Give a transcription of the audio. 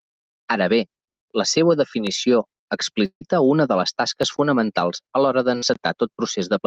Ara bé, la seua definició explicita una de les tasques fonamentals a l'hora d'encetar tot procés de